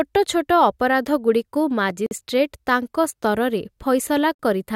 ଛୋଟ ଛୋଟ ଅପରାଧଗୁଡ଼ିକୁ ମାଜିଷ୍ଟ୍ରେଟ୍ ତାଙ୍କ ସ୍ତରରେ ଫଇସଲା କରିଥାନ୍ତି